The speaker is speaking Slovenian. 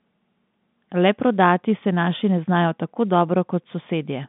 Le prodati se naši ne znajo tako dobro kot sosedje.